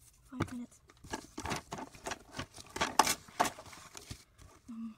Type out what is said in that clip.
Five minutes. 음.